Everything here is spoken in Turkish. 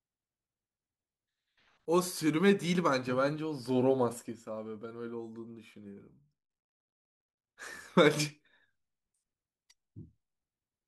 O sürme değil bence. Bence o Zorro maskesi abi. Ben öyle olduğunu düşünüyorum. Bence